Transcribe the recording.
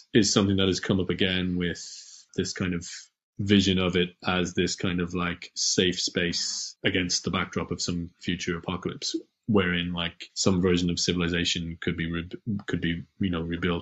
is something that has come up again with this kind of vision of it as this kind of like safe space against the backdrop of some future apocalypse wherein like some version of civilization could be could be you know rebuilt